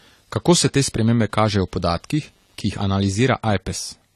Kako se te spremembe kažejo v podatkih, ki jih analizira Ajpes?